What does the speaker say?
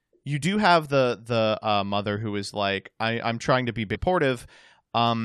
you do have the the uh, mother who is like, I, I'm trying to be b- supportive. Um,